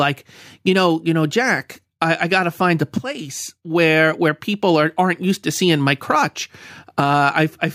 like, you know, you know, Jack, I, I got to find a place where where people are aren't used to seeing my crutch. Uh, I I